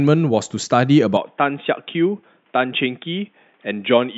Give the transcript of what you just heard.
was to study about Tan Siak Kew Tan Cheng Kee and John